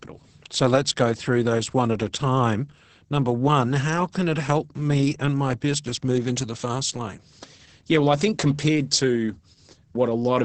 capital. So let's go through those one at a time. Number one, how can it help me and my business move into the fast lane? Yeah, well, I think compared to what a lot